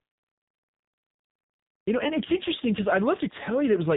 You know, and it's interesting because I'd love to tell you that it was like,